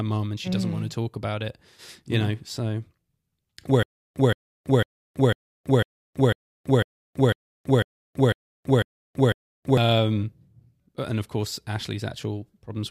mum and she doesn't want to mm. talk about it you know so whereas um, and of course Ashley's actual problems